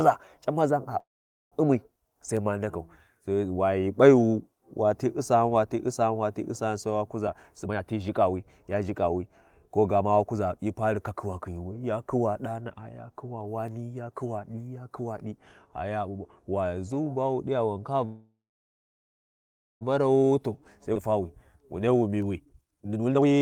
C’amaʒan a U’mmi Sai ma ndaku, wa ghi P’aya wati usani wati usani, wati uani, Sai wakuʒa Suban yati ʒhiƙawi, ya ʒhiƙawi, koga ma wa kuʒa hyi fari katawakhiwi, ya kuwa ɗani ya kuwa ɗani, ua kuwa wani, ya kuwa ɗi, Ya kuwa ɗiya wa ʒu ba wu ɗiba wi ndaka Varau, to Sai t’ifawi, unei wu miwi, nununi nawi